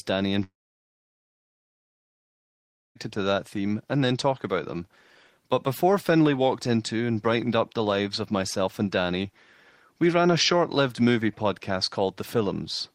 Danny and connected to that theme and then talk about them. But before Finley walked into and brightened up the lives of myself and Danny, we ran a short lived movie podcast called The Fillums.